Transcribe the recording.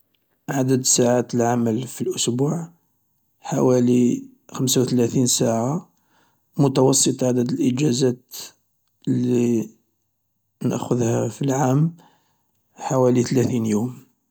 عدد ساعات العمل في الأسبوع هي حوالي خمسة وثلاثين ساعة، معدل الاجازات اللي نأخذها في العام حوالي ثلاثين يوم.